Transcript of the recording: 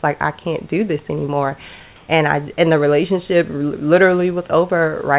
like i can't do this anymore and I and the relationship literally was over